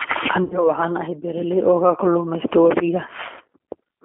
anigu waxaan ahaa beeraley oo wabiga ayaan ka kalluumaystay.